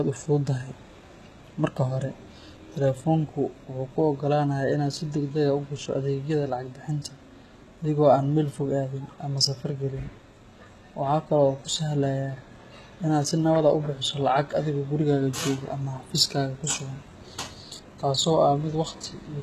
aad u fudud tahay. Marka hore, telefoonku wuxuu kuu oggolaanayaa inaad si degdeg ah u gasho adeegyada lacag-bixinta, adigoo aan meel fog aadin ama safar gelin. Waxa kale oo uu kuu sahlayaa inaad si nabad ah u bixiso lacag adigoo gurigaaga jooga ama xafiiskaaga ku sugan, taasoo ah mid waqti iyo